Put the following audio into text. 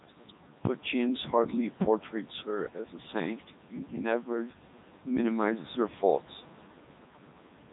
But James hardly portrays her as a saint, as he never minimizes her faults.